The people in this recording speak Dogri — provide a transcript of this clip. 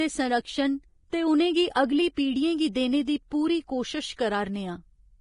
संरक्षण ते उ'नें गी अगली पीढ़ियें गी देने दी पूरी कोशश करा 'रने आं।